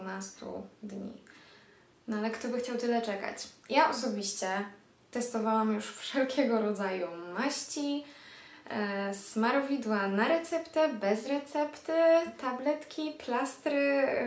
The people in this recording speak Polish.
12 dni. No ale kto by chciał tyle czekać? Ja osobiście testowałam już wszelkiego rodzaju maści, e, smarowidła na receptę, bez recepty, tabletki, plastry,